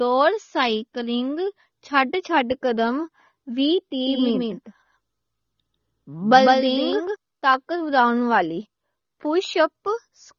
سائیکلنگ—تے سٹرینتھ بلڈنگ—پُش اَپ،